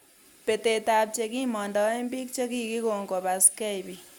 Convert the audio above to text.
Betetab che kimamdae bik chekikon kobaskei bik